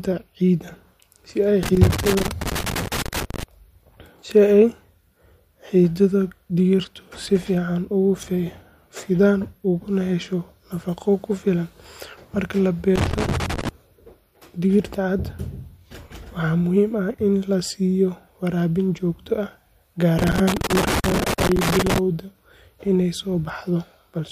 ciida si ay hiditada digurtu si fican ogusidhan oguna hesho nafago jufilaan, marka laberto digirta caad waxa muxiim ah ini lasiyo warabin jogta ah gaar ahan marka ay bilawdo inay sobahdo, balse